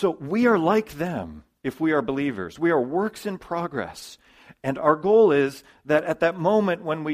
So we are like them if we are believers. We are works in progress. And our goal is that at that moment when we